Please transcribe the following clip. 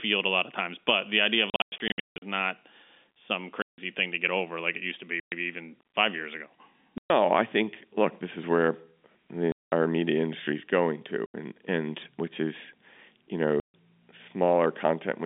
field a lot of times, but the idea of live streaming is not some crazy thing to get over like it used to be maybe even 5 years ago. No, I think look, this is where the entire media industry is going to and and which is, you know, smaller content